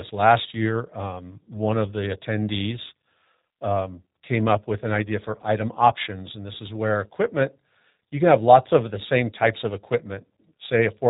this last year, um, one of the attendees um, came up with an idea for item options, and this is where equipment you can have lots of the same types of equipment, say a